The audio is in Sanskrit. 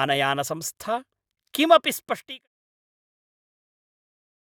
विमानयानसंस्था किमपि स्पष्टीकरणं विना विमानप्रयाणस्य